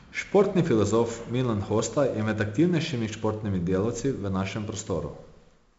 Športni filozof Milan Hosta je med aktivnejšimi športnimi delavci v našem prostoru.